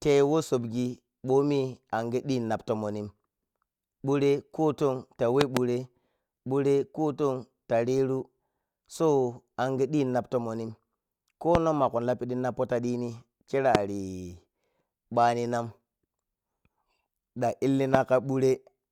tei whei subgi bhomin ange ɗhi nop tomonni ɓure ko tong ta weh ɓure, ɓure to tong ta riru so ange ɗhi nap tomonni ko non mago nappidi taɗini khere ari ɓaninan ɗan illina ka bure